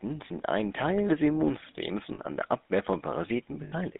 sind ein Teil des Immunsystems und an der Abwehr von Parasiten beteiligt.